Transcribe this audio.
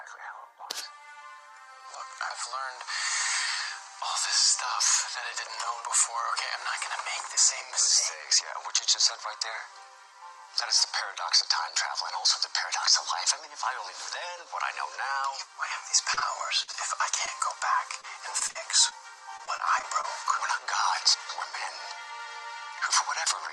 how it was. Look, I've learned all this stuff that I didn't know before. Okay, I'm not going to make the same mistakes. mistakes. Yeah, what you just said right there. That is the paradox of time travel and also the paradox of life. I mean, if I only knew then what I know now. I have these powers. If I can't go back and fix what I broke, we're not God for whatever